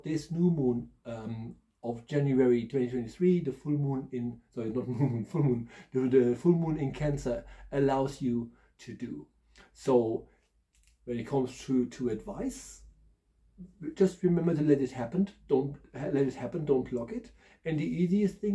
this new moon um, of January 2023, the full moon in, sorry, not new moon, full moon, the, the full moon in Cancer allows you to do. So when it comes to, to advice, just remember to let it happen. Don't let it happen. Don't block it. And the easiest thing